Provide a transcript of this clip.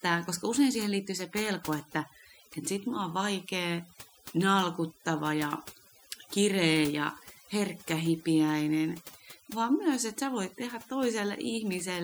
koska usein siihen liittyy se pelko, että, että sit mä oon vaikea, nalkuttava ja kireä ja herkkähipiäinen, vaan myös, että sä voit tehdä toiselle ihmiselle